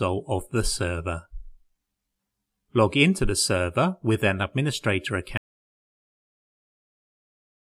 of the server. Log into the server with an administrator account.